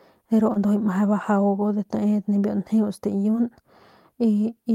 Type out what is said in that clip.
ru ndu meje bajau tedat ru ndujuy mjau stikiuang y